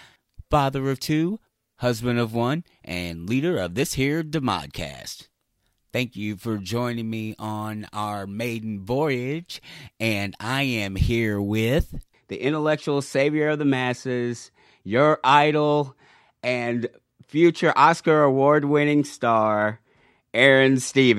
father of two, husband of one, and leader of this here Demodcast. Thank you for joining me on our maiden voyage, and I am here with the intellectual savior of the masses, your idol, and future Oscar award winning star. Aaron